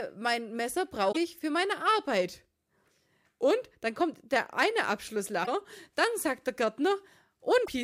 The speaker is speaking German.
mein Messer brauche ich für meine Arbeit. Und dann kommt der eine Abschlusslacher, dann sagt der Gärtner, und